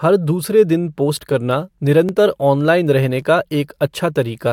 हर दूसरे दिन पोस्ट करना निरंतर ऑनलाइन रहने का एक अच्छा तरीका